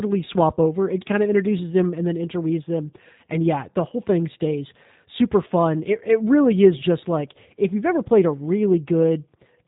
totally swap over it kind of introduces them and then interweaves them and yeah the whole thing stays super fun it, it really is just like if you've ever played a really good